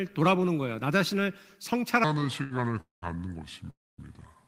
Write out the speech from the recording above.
돌아보는 거예요. 나 자신을 성찰하는 시간을 갖는 것입니다.